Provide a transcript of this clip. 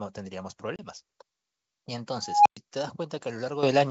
no tendríamos problemas. Y entonces, te das cuenta que a lo largo del año